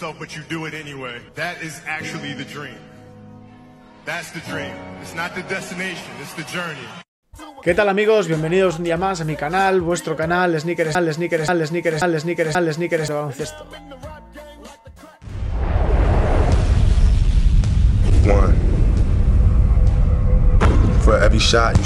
yourself, but you do it anyway. That is actually the dream. That's the dream. It's not the destination, it's the journey. ¿Qué tal amigos? Bienvenidos un día más a mi canal, vuestro canal Sneaker de baloncesto. one. For every shot you